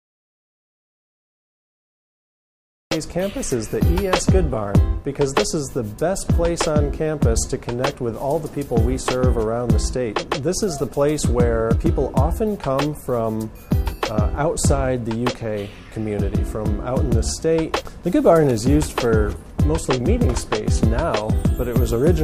Agricultural UK's campus is the ES Good Barn because this is the best place on campus to connect with all the people we serve around the state. This is the place where people often come from uh, outside the UK community, from out in the state. The Good Barn is used for mostly meeting space now, but it was